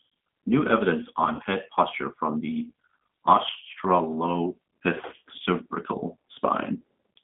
New evidence on head posture from the australopith cervical spine.